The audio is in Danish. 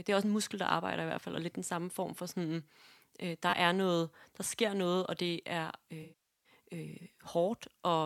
det er også en muskel, der arbejder i hvert fald, og lidt den samme form for sådan, øh, der er noget, der sker noget, og det er øh, øh, hårdt, og